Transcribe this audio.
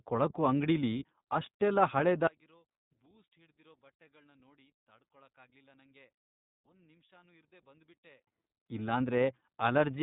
ಕೊಳಕು ಅಂಗ್ಡಿಲಿ ಅಷ್ಟೆಲ್ಲ ಹಳೇದಾಗಿರೋ, ಬೂಸ್ಟ್ ಹಿಡ್ದಿರೋ ಬಟ್ಟೆಗಳ್ನ ನೋಡಿ ತಡ್ಕೊಳಕ್ಕಾಗ್ಲಿಲ್ಲ ನಂಗೆ, ಒಂದ್ನಿಮ್ಷನೂ ಇರ್ದೇ ಬಂದ್ಬಿಟ್ಟೆ, ಇಲ್ಲಾಂದ್ರೆ ಅಲರ್ಜಿ